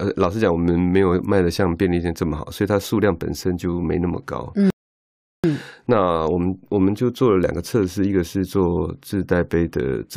呃，老实讲，我们没有卖的像便利店这么好，所以它数量本身就没那么高。嗯，那我们我们就做了两个测试，一个是做自带杯的折